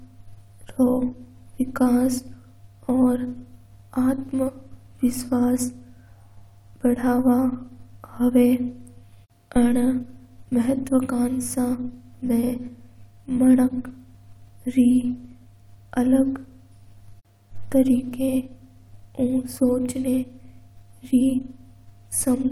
रो विकास और आत्मविश्वास बढ़ या करै हा। आणा महत्वाकांक्षा यु सोच ना रै बे समानता